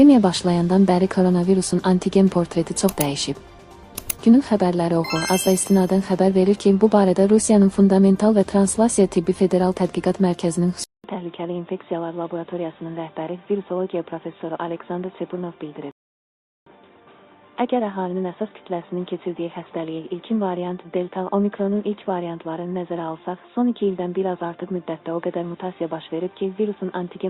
başlayandan bəri koronavirusun antigen portreti çox dəyişib. Günün xəbərləri oxu azla istinadən xəbər verir ki, bu barədə Rusiyanın Fundamental və Translasiya Tibbi Federal Tədqiqat Mərkəzinin xüsusi təhlükəli infeksiyalar laboratoriyasının rəhbəri, virusologiya professoru Aleksandr Tepurnov bildirib. Əgər əhalinin əsas kütləsinin keçirdiyi xəstəliyi ilkin variant Delta Omikronun ilk variantlarını nəzərə alsaq, son 2 ildən bir az artıq müddətdə o qədər mutasiya baş verib ki, virusun antigen